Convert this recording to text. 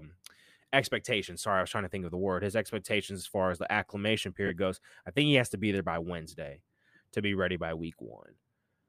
expectations. Sorry, I was trying to think of the word. His expectations as far as the acclimation period goes, I think he has to be there by Wednesday to be ready by week one.